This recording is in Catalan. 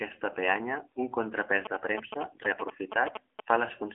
aquesta peanya, un contrapès de premsa, reaprofitat, fa les